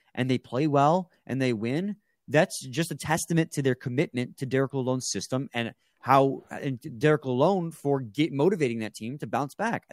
and they play well and they win that's just a testament to their commitment to Derek Lalonde's system. And how uh, Derek Lalonde for get, motivating that team to bounce back.